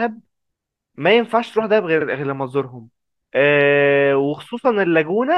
دهب ما ينفعش تروح دهب غير غير لما تزورهم آه وخصوصا اللاجونة